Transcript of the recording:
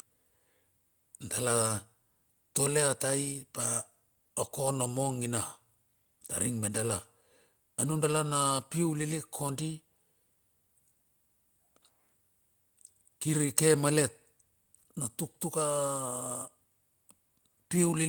Dala tole a tai pa okonomon ina. Tar ing medala. A nudala na piu lilik kondi kir i ke malet na tuktuk piu